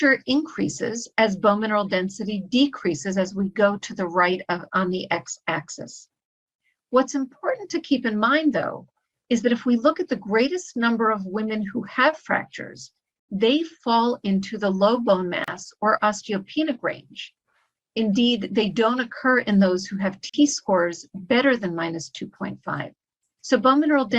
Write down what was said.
increases as bone mineral density decreases as we go to the right of, on the x-axis. What's important to keep in mind though, is that if we look at the greatest number of women who have fractures, they fall into the low bone mass or osteopenic range. Indeed, they don't occur in those who have t-scores better than minus 2.5. So bone mineral